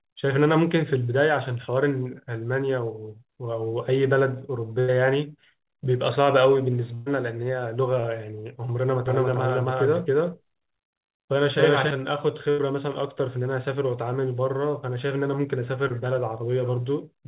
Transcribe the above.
شايف ان انا ممكن في البدايه عشان حوار إن المانيا و... و- او اي بلد اوروبيه يعني بيبقى صعب قوي بالنسبه لنا لان هي لغه يعني عمرنا ما اتعاملنا معاها قبل كده فانا شايف عشان اخد خبره مثلا اكتر في ان انا اسافر واتعامل بره فانا شايف ان انا ممكن اسافر بلد عربيه برضو